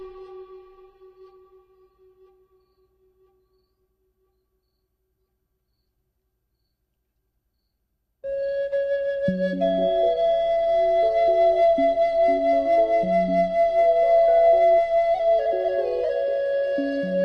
thank you